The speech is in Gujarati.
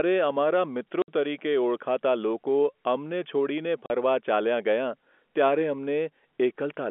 અમારા મિત્રો તરીકે ઓળખાતા લોકો અમને છોડીને ફરવા ચાલ્યાં ગયાં, ત્યારે અમને એકલતા